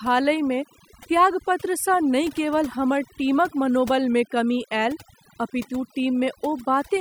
हालहिमे त्यागपत्रसँ नहि केवल हमर टीमक मनोबलमे कमी आयल अपितु टीममे ओ बाते